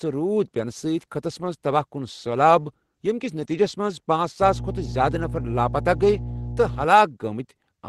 روُد پینہٕ سۭتۍ خٕطس منٛز تباہ کن سٔہلاب ، ییٚمہِ کس نٔتیٖجس منٛزپانژھ ساس کھۄتہٕ زیٛادٕ نفر لاپتہ گیہ تہٕ ہلاک گٲمٕتہِ